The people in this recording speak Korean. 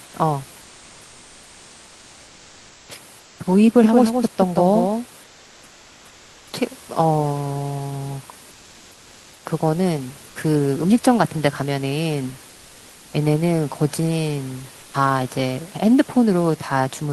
어, 도입을 하고 싶었던 거, 최, 어, 그거는 그 음식점 같은 데 가면은 얘네는 거진 다 이제 핸드폰으로 다 주문을